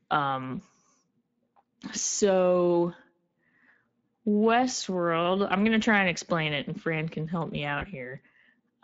Um, so Westworld, I'm going to try and explain it, and Fran can help me out here.